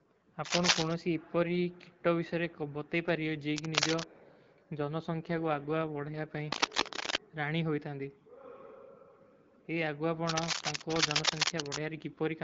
ଅପନୋଂ କୋନୋଂ ସୀ ଏପପରୀ କିତୋ ଵିସରେ କୋ ବତେ ପାରୀ ହୋଈ, ଜେକି ନିଜୋ ଜନୋ ସଂଖ୍ଯା କୋ ଆଗଵା ବଢହା ପାଈଂ ରାଣୀ ହୋଈ ଥାଂଦୀ। ଯେ ଆଗଵା ବଢହା, ତାଂକୋ ଜନୋ ସଂଖ୍ଯା ବଢହାରେ କିପରୀ